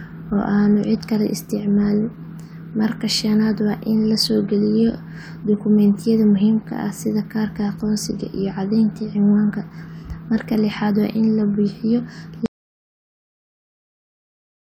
oo aanu cid kale isticmaalin. Marka shanaad waa in la soo geliyo dukumentiyada muhiimka ah sida kaarka aqoonsiga iyo caddeynta cinwaanka. Marka lixaad waa in la bixiyo